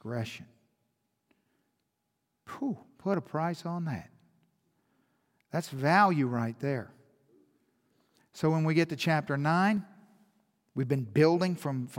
discretion. Whew, put a price on that. That's value right there. So when we get to chapter 9, we've been building from, from